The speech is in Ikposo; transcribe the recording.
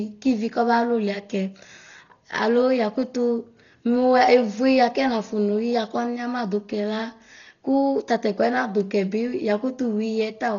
kivi kɔba luluia kɛ, alo ya kutuu nu evuiɣa kɛnafunu iɣa kɔnyama du kɛla kuu tatɛkuɛ nadukɛ bi yakutu wuɩɣɛ tao